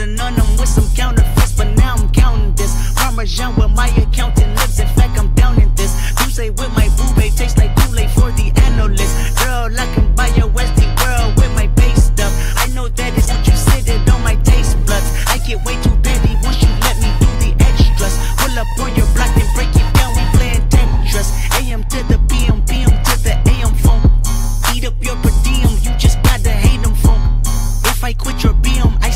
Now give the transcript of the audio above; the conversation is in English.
on them with some counterfeits, but now I'm counting this. Parmesan with my account